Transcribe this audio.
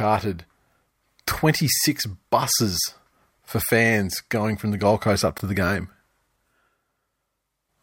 chartered 26 buses for fans going from the Gold Coast up to the game.